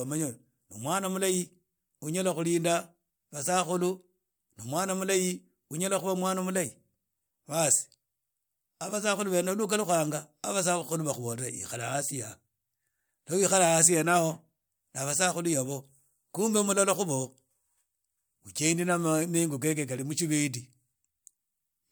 balole no mwana mulahi onyala khulinda basakhulu no mwan mulahi unyala khuba mwana mulahi aah ukhalukhanga basakhulu bakhubole ikhala hasi aha no wikhala hasi aho na basakhulu bene abo kumbe mulala khu bo uchendi na mengu kekhe khali mushibeti